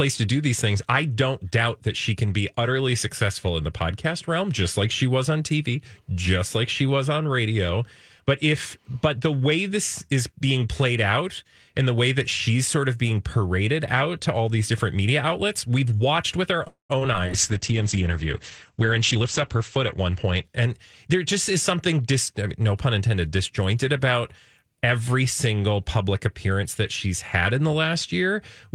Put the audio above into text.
place to do these things, I don't doubt that she can be utterly successful in the podcast realm, just like she was on TV, just like she was on radio. But if, but the way this is being played out and the way that she's sort of being paraded out to all these different media outlets, we've watched with our own eyes the TMZ interview, wherein she lifts up her foot at one point, and there just is something dis, no pun intended, disjointed about every single public appearance that she's had in the last year,